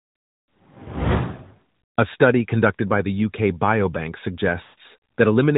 A study conducted by the UK Biobank suggests that eliminating